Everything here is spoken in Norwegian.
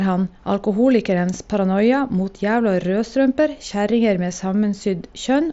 han alkoholikerens paranoia, mot jævla rødstrømper, kjerringer med sammensydd kjønn